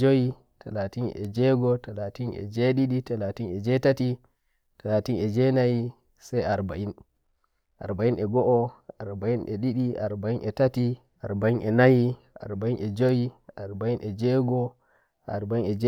njoyi, talatin e nje go'o, talatin e nje ndidi, talatin e nje nayisai arba'inarba'in e go'o, arba'in e ndidi, arba'in e tati, arba'in e nayi, arba'in e njoyi, arba'in e nje go'o, arba'in e nje